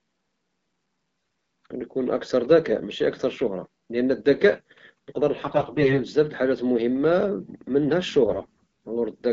نكون أكثر ذكاء ماشي أكثر شهرة لأن الذكاء ممكن نقدر نحقق به بزاف د الحاجات مهمة منها الشهرة، ألور الذكاء